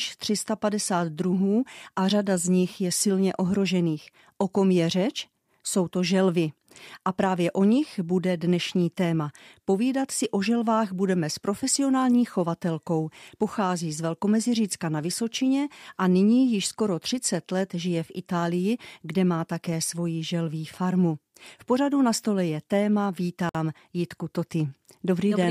350 druhů a řada z nich je silně ohrožených. O kom je řeč? Jsou to želvy. A právě o nich bude dnešní téma. Povídat si o želvách budeme s profesionální chovatelkou. Pochází z Velkomeziřícka na Vysočině a nyní již skoro 30 let žije v Itálii, kde má také svoji želví farmu. V pořadu na stole je téma Vítám Jitku Toty. Dobrý, Dobrý